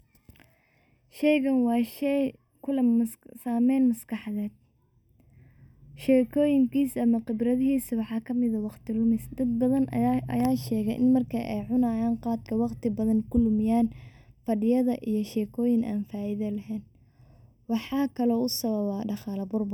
Sheeygan waa sheey kuleh saameen maskaxadeed, sheekoyin kiisa ama qibradahiisa waxaa kamid ah waqti Lumis, dad badan ayaa sheege in markaay cunaayaan khaadka waqti badan kulumiyaan, fadiyada iyo sheekoyin aan faida leheen, waxaa kale uu sababaa daqaala burbur